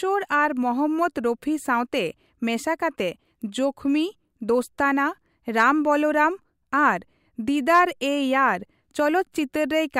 ᱟᱨ ᱢᱚᱦᱚᱢᱢᱚᱫ ᱨᱚᱯᱷᱤ ᱥᱟᱶᱛᱮ ᱢᱮᱥᱟ ᱠᱟᱛᱮ 'ᱡᱚᱠᱷᱢᱤ', 'ᱫᱳᱥᱛᱟᱱᱟ', 'ᱨᱟᱢ ᱵᱚᱞᱚᱨᱟᱢ' ᱟᱨ 'ᱫᱤᱫᱟᱨᱼᱮᱼᱭᱟᱨ' ᱪᱚᱞᱚᱛ ᱪᱤᱛᱟᱹᱨ ᱨᱮᱭ